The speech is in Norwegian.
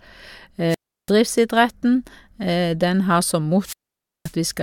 Bedriftsidretten, den har som vi skal